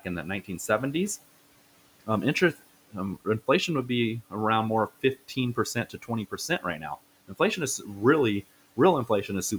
in the 1970s, um, interest um, inflation would be around more 15% to 20% right now. Inflation is really real inflation is